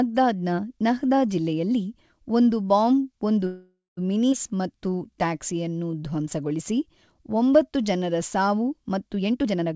ಬಾಗ್ದಾದ್‌ನ ನಹ್ದಾ ಜಿಲ್ಲೆಯಲ್ಲಿ ಒಂದು ಬಾಂಬ್ ಒಂದು ಮಿನಿಬಸ್ ಮತ್ತು ಟ್ಯಾಕ್ಸಿಯನ್ನು ಧ್ವಂಸಗೊಳಿಸಿ, ಒಂಬತ್ತು ಜನರ ಸಾವು ಮತ್ತು ಎಂಟು ಜನರ